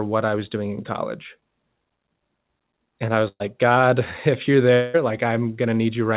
what I was doing in college. And I was like, God, if you're there, like I'm going to need you right